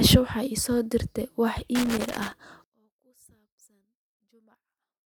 aisha waxay ii soo dirtay wixii iimayl ah oo ku saabsan juma